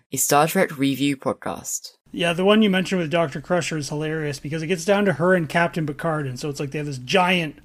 a Star Trek review podcast. Yeah, the one you mentioned with Dr. Crusher is hilarious because it gets down to her and Captain Picard. And so it's like they have this giant